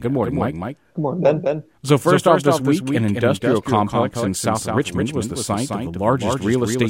Good morning, Mike. Good morning, Ben. So, first off this week, an industrial complex in South Richmond was the site of the largest real